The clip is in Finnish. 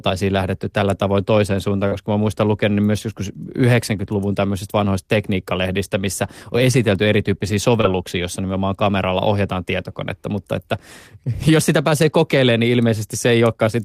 oltaisiin lähdetty tällä tavoin toiseen suuntaan, koska mä muistan lukenut myös joskus 90-luvun tämmöisistä vanhoista tekniikkalehdistä, missä on esitelty erityyppisiä sovelluksia, jossa nimenomaan kameralla ohjataan tietokonetta, mutta että jos sitä pääsee kokeilemaan, niin ilmeisesti se ei olekaan sitten